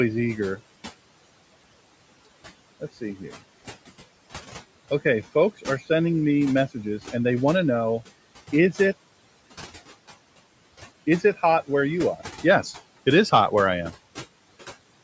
eager. Let's see here. Okay, folks are sending me messages and they want to know is it is it hot where you are? Yes, it is hot where I am.